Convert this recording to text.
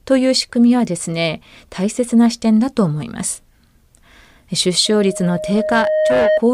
という仕組みはですね、大切な視点だと思います。出生率の低下、超高